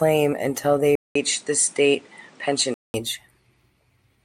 claim until they reach the State Pension age.